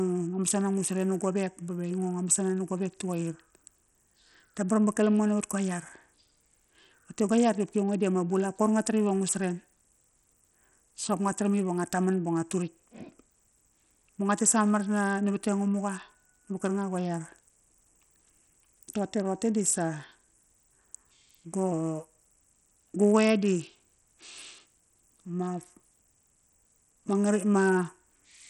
ngo masana ngu sren na govek bawe aingo nga masana na govek ta qoir. Dap marmar kalam ngo navat kua iar. Roqote gua iar qopki ngo diama bulap koir ngataram ngu sren. Soqop nga taram iva nga taman ba nga turitk. Ba nga tes ama mar navate Ngamuqa navat qarkanga go iar. Toqote roqote disa go, gu qow di ma, ma ma,